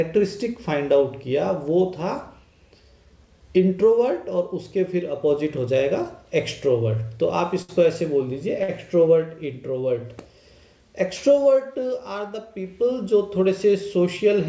characteristic find out किया वो था इंट्रोवर्ट और उसके फिर अपोजिट हो जाएगा एक्सट्रोवर्ट तो आप इसको ऐसे बोल दीजिए extrovert introvert extrovert are the people जो थोड़े से सोशल